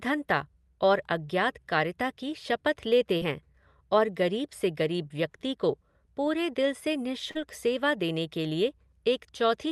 निर्धनता, और आज्ञाकारिता की शपथ लेते हैं और गरीब से गरीब व्यक्ति को पूरे दिल से निशुल्क सेवा देने के लिए एक चौथी